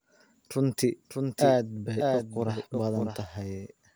Runtii aad bay u qurux badan tahay.